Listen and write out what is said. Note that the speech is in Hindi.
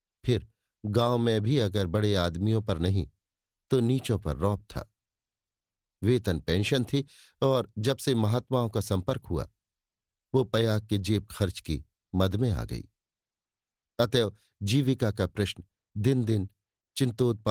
फिर गांव में भी अगर बड़े आदमियों पर नहीं तो नीचों पर रौब था वेतन पेंशन थी और जब से महात्माओं का संपर्क हुआ वो पयाग के जेब खर्च की मद में आ गई अतएव जीविका का प्रश्न दिन दिन चिंतोत्पादिक